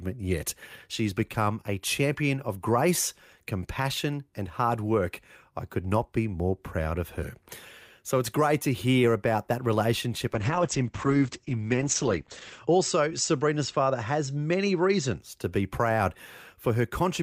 yet. She's become a champion of grace, compassion, and hard work. I could not be more proud of her. So it's great to hear about that relationship and how it's improved immensely. Also, Sabrina's father has many reasons to be proud. For her